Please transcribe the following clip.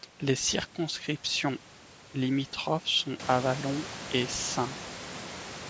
Les circonscriptions limitrophes sont Avalon et St.